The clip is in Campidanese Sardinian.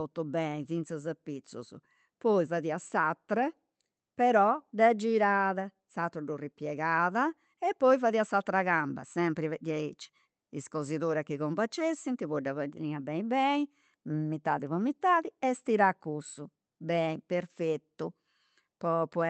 totu beni finzas a pitzus, poi fadiat s'atera però dda girat, s'ateru ddu ripiegat e poi fadiat s'atera camba, sempri diaici, is cosiduras chi cumbacessint, po dda fadiat beni beni, mitadi po mitadi, e stirat cussu, beni, perfettu, po